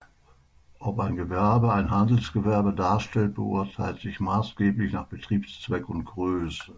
Ob ein Gewerbe ein Handelsgewerbe darstellt, beurteilt sich maßgeblich nach Betriebszweck und -Größe.